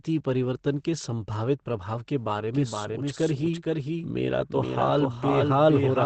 परिवर्तन के संभावित प्रभाव के बारे में सोचकर ही मेरा तो हाल बेहाल हो